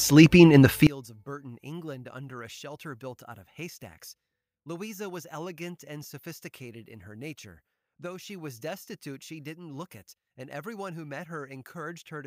sleeping in the fields of Burton, England, under a shelter built out of haystacks. Louisa was elegant and sophisticated in her nature. Though she was destitute, she didn't look it, and everyone who met her encouraged her to